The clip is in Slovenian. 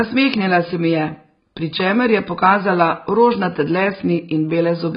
Nasmehnila se mi je, pri čemer je pokazala rožnate dlesni in bele zobe.